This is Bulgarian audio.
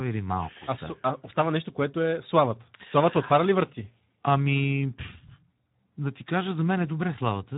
или малко. Остава. А, а остава нещо, което е славата. Славата отваря ли врати? Ами, да ти кажа, за мен е добре славата,